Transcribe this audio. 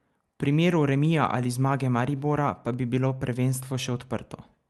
V primeru remija ali zmage Maribora pa bi bilo prvenstvo še odprto.